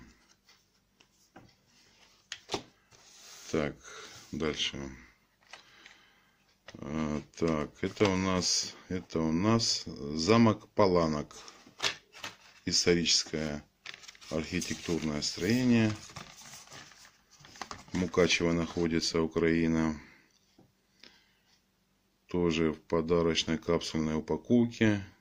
Так, дальше. А, так, это у нас, это у нас замок Паланок. Историческое архитектурное строение. Мукачево находится, Украина. Тоже в подарочной капсульной упаковке.